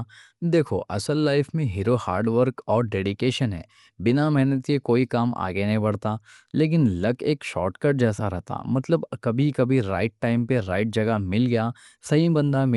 دیکھو اصل لائف میں ہیرو ہارڈ ورک اور ڈیڈیکیشن ہے، بینا محنت کے کوئی کام آگے نہیں بڑھتا۔ لیکن لگ ایک شارٹ کٹ جیسا رہتا، مطلب کبھی کبھی رائٹ ٹائم پہ رائٹ جگہ مل گیا، صحیح بندہ